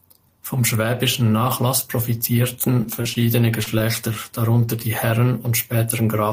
Vom schwäbischen Nachlass profitierten verschiedene Geschlechter, darunter die Herren und späteren Grafen